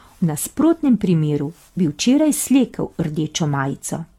V nasprotnem primeru bi včeraj slekel rdečo majico.